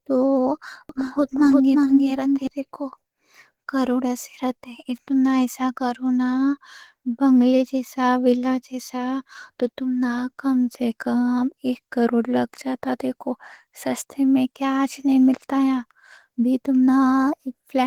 تو بہت منگے بنگے رہتے دیکھو کروڑ ایسے رہتے، اگر تمہیں ایسا گھر ہونا، بنگلے جیسا، ویلا جیسا، تو تمہیں کم سے کم ایک کروڑ لگ جاتا دیکھو سستے میں کیا آج نہیں ملتا، یہاں بھی تمہیں